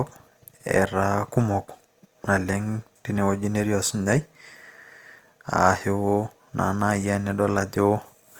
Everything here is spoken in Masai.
etaa kumok naleng tine wueji netii osunyai aashu naa naaji enidol ajo